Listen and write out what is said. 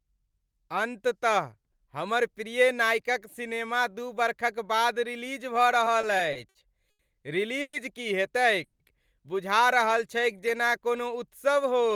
अंततः , हमर प्रिय नायकक सिनेमा दू बरखक बाद रिलीज भऽ रहल अछि, रिलीज की हेतैक, बुझा रहल छैक जेना कोनो उत्सव